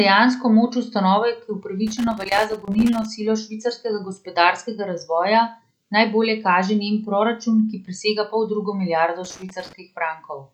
dejansko moč ustanove, ki upravičeno velja za gonilno silo švicarskega gospodarskega razvoja, najbolje kaže njen proračun, ki presega poldrugo milijardo švicarskih frankov.